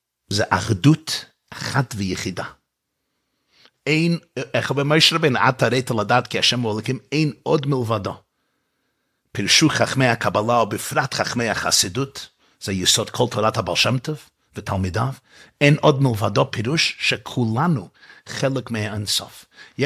זה אחדות אחת ויחידה. אין, איך אומר משה רבין, עתה ראת לדעת כי השם הוא אלוקים, אין עוד מלבדו. פירשו חכמי הקבלה, ובפרט חכמי החסידות, זה יסוד כל תורת הבעל שם טוב ותלמידיו, אין עוד מלבדו פירוש שכולנו חלק מהאינסוף.